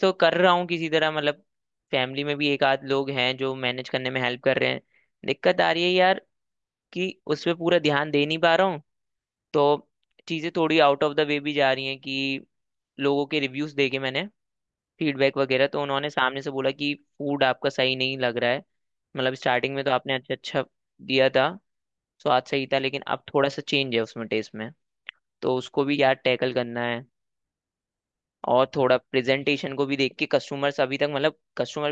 तो कर रहा हूँ किसी तरह मतलब फैमिली में भी एक आध लोग हैं जो मैनेज करने में हेल्प कर रहे हैं दिक्कत आ रही है यार कि उस पर पूरा ध्यान दे नहीं पा रहा हूँ तो चीजें थोड़ी आउट ऑफ द वे भी जा रही हैं कि लोगों के रिव्यूज देखे मैंने फीडबैक वगैरह तो उन्होंने सामने से बोला कि फूड आपका सही नहीं लग रहा है मतलब स्टार्टिंग में तो आपने अच्छा अच्छा दिया था स्वाद सही था लेकिन अब थोड़ा सा चेंज है उसमें टेस्ट में तो उसको भी यार टैकल करना है और थोड़ा प्रेजेंटेशन को भी देख के कस्टमर्स अभी तक मतलब कस्टमर